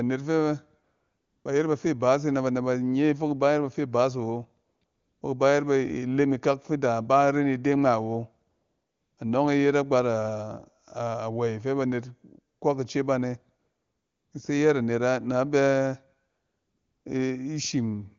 banet fɛ bayet bafi ibas e nɛ ba nɛ nan ye fok iba yet bafi ibaas awo. Fok iba yet ilem ikak fi da iba ren ide ngma awo. Anↄng e yet agbat awey fɛ banet kwak ce banet si yare nara na bɛ ishim